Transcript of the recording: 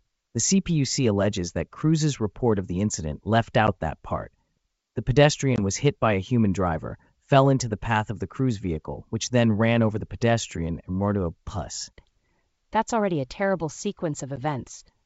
The CPUC alleges that Cruise's report of the incident left out that part. The pedestrian was hit by a human driver, fell into the path of the Cruise vehicle, which then ran over the pedestrian and wore to a pus. That's already a terrible sequence of events.